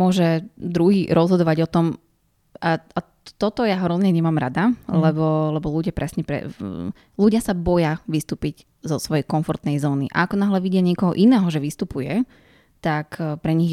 nemôže druhý rozhodovať o tom, a, a toto ja hrozne nemám rada, mm. lebo, lebo ľudia presne pre, ľudia sa boja vystúpiť zo svojej komfortnej zóny. A ako náhle vidia niekoho iného, že vystupuje, tak e, pre nich je